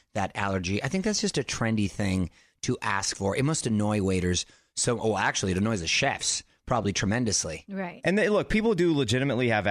that allergy. I think that's just a trendy thing to ask for. It must annoy waiters. So, oh, actually, it annoys the chefs probably tremendously. Right. And they, look, people do legitimately have